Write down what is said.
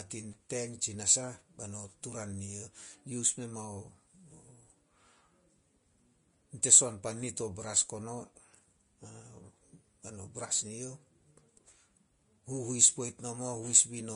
tin teng tsi nasah bai no turan neyouh. Yus memao, nit e son pan nit o bras, kono. Bai no bras neyouh, huhuis poit nomo, huis bi no